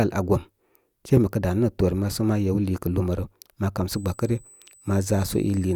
àl aa gòm. Seī mə kə dā nə’ nə’ toore ma sə ma yew lììkə lumarə, ma kamsə gbakə ryə, ma ʒa so í lìì